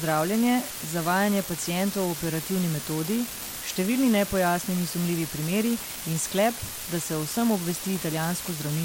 zdravljenje, zavajanje pacientov o operativni metodi, številni nepojasnjeni sumljivi primeri in sklep, da se o vsem obvesti italijansko zdravniško